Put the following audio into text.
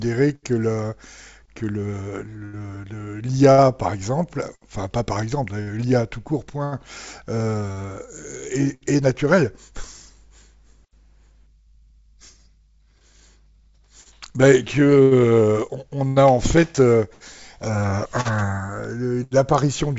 que le, que le, l'IA, par exemple, enfin pas par exemple, l'IA tout court point euh, est, est, naturel, ben, que euh, on a en fait euh, un, le, l'apparition